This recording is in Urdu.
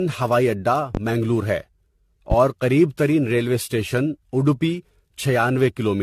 ہوائی اڈہ منگلور ہے اور قریب ترین ریلوے اسٹیشن اُڈپی، چھیانوے کلومیٹر،